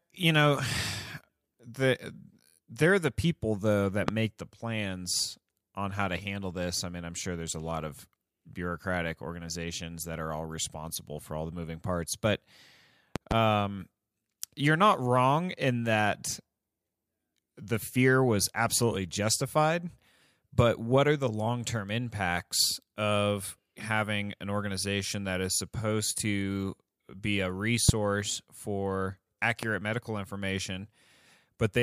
you know, the they're the people though that make the plans on how to handle this. I mean, I'm sure there's a lot of bureaucratic organizations that are all responsible for all the moving parts, but um, you're not wrong in that the fear was absolutely justified. But what are the long term impacts of having an organization that is supposed to be a resource for accurate medical information, but they